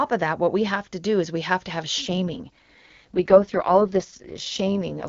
of that, what we have to do is we have to have shaming. We go through all of this shaming